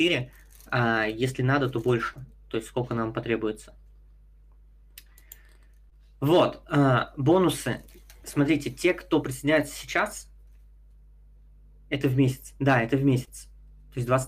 4, а если надо, то больше то есть сколько нам потребуется. Вот, э, бонусы. Смотрите, те, кто присоединяется сейчас, это в месяц. Да, это в месяц. То есть 29